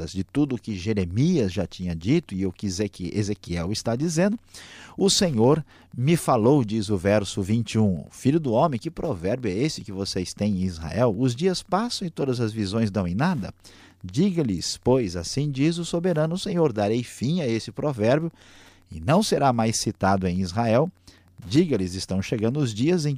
de tudo o que Jeremias já tinha dito e o que Ezequiel está dizendo, o Senhor me falou, diz o verso 21. Filho do homem, que provérbio é esse que vocês têm em Israel? Os dias passam e todas as visões dão em nada? Diga-lhes, pois, assim diz o soberano Senhor: darei fim a esse provérbio e não será mais citado em Israel Diga-lhes: estão chegando os dias em